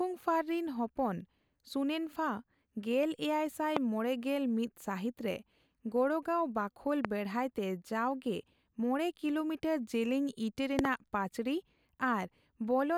ᱥᱩᱠᱷᱨᱩᱝᱯᱷᱟᱨ ᱨᱤᱱ ᱦᱚᱯᱚᱱ ᱥᱩᱱᱮᱱᱯᱷᱟ ᱜᱮᱞ ᱮᱭᱟᱭ ᱥᱟᱭ ᱢᱚᱲᱮ ᱜᱮᱞ ᱢᱤᱛ ᱥᱟᱦᱤᱛᱨᱮ ᱜᱚᱲᱜᱟᱣ ᱵᱟᱠᱷᱳᱞ ᱵᱮᱦᱲᱟᱭᱛᱮ ᱡᱟᱣᱜᱮ ᱢᱚᱲᱮ ᱠᱤᱞᱳᱢᱤᱴᱟᱨ ᱡᱮᱞᱮᱧ ᱤᱴᱟᱹ ᱨᱮᱱᱟᱜ ᱯᱟᱹᱪᱨᱤ ᱟᱨ ᱵᱚᱞᱚᱱ